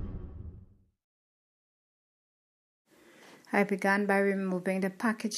I began by removing the packaging